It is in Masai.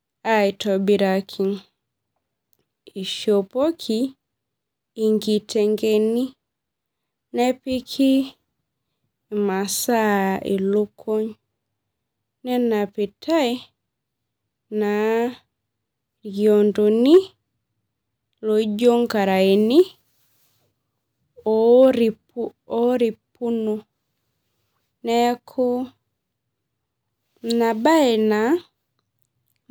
aitobiraki. Ishopoki, inkitengeni, nepiki imasaa ilukuny. Nenapitai, naa ikiontoni, loijo nkaraeni, oripuno. Neeku inabae naa